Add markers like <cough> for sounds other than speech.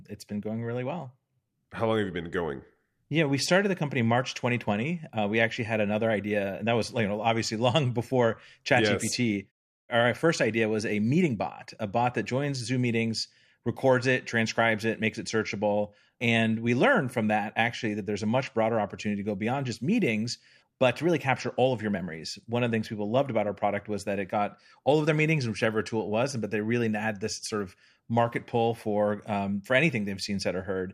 it's been going really well. How long have you been going? Yeah, we started the company March 2020. Uh, we actually had another idea, and that was you know, obviously <laughs> long before ChatGPT. Yes. Our first idea was a meeting bot, a bot that joins Zoom meetings, records it, transcribes it, makes it searchable. And we learned from that actually that there's a much broader opportunity to go beyond just meetings but to really capture all of your memories. One of the things people loved about our product was that it got all of their meetings whichever tool it was, but they really had this sort of market pull for um, for anything they've seen, said, or heard.